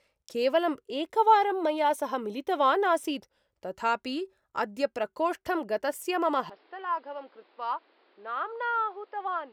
केवलं एकवारं मया सह मिलितवान् आसीत्, तथापि अद्य प्रकोष्ठं गतस्य मम हस्तलाघवं कृत्वा, नाम्ना आहूतवान्।